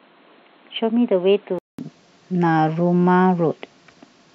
show me the way to Narooma Road